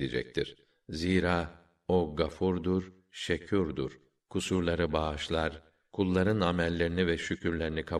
edecektir. Zira o gafurdur, şekürdür. Kusurları bağışlar, kulların amellerini ve şükürlerini